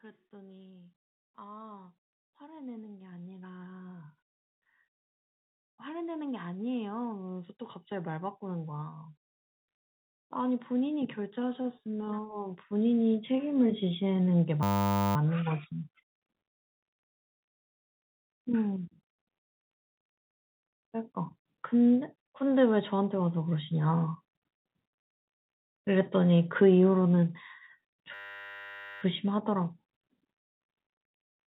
그랬더니, 아, 화를 내는 게 아니라, 화를 내는 게 아니에요. 그래서 또 갑자기 말 바꾸는 거야. 아니, 본인이 결제하셨으면 본인이 책임을 지시는 게 맞는 거지. 음, 그러니까. 근데, 근데 왜 저한테 와서 그러시냐. 그랬더니 그 이후로는 조심하더라고.